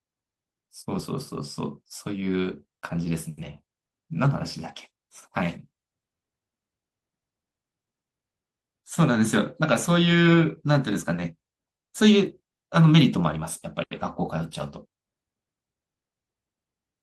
そうそうそうそう、そういう感じですね。何の話だっけはい。そうなんですよ。なんかそういう、なんていうんですかね。そういう、あの、メリットもあります。やっぱり学校通っちゃうと。